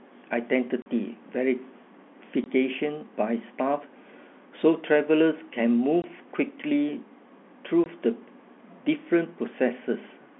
identity verification by staff so travellers can move quickly through the different processes